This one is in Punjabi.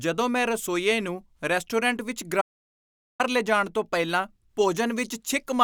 ਜਦੋਂ ਮੈਂ ਰਸੋਈਏ ਨੂੰ ਰੈਸਟੋਰੈਂਟ ਵਿੱਚ ਲਿਜਾਣ ਤੋਂ ਪਹਿਲਾਂ ਭੋਜਨ ਵਿੱਚ ਛਿੱਕ